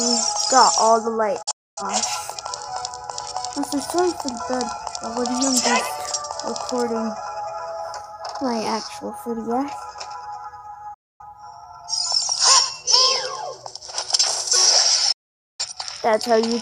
they got all the light from us. Once I started from bed, already I'm just recording my actual video. That's how you do